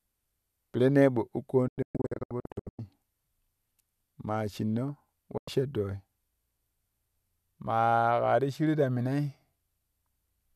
pirenne ɓo ukkon ten we ka po toomi ma shinno wa she dooi maaƙaa ti shiru ta minai